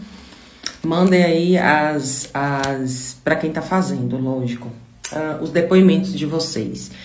Mandem aí as. as para quem tá fazendo, lógico. Uh, os depoimentos de vocês.